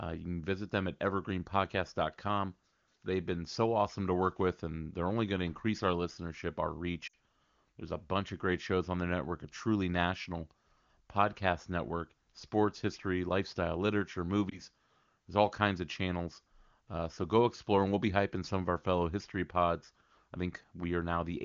Uh, you can visit them at evergreenpodcast.com. They've been so awesome to work with, and they're only going to increase our listenership, our reach. There's a bunch of great shows on their network, a truly national podcast network sports, history, lifestyle, literature, movies. There's all kinds of channels. Uh, so go explore, and we'll be hyping some of our fellow history pods. I think we are now the